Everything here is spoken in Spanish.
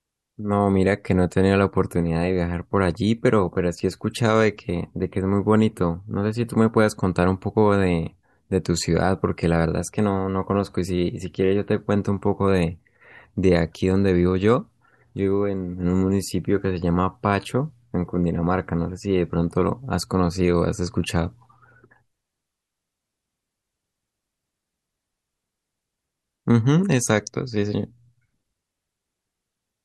No, mira que no he tenido la oportunidad de viajar por allí, pero, pero sí he escuchado de que, de que es muy bonito. No sé si tú me puedes contar un poco de, de tu ciudad, porque la verdad es que no, no conozco. Y si, si quieres yo te cuento un poco de, de aquí donde vivo yo. Yo vivo en, en un municipio que se llama Pacho, en Cundinamarca. No sé si de pronto lo has conocido o has escuchado. Ujú, exacto, sí, señor.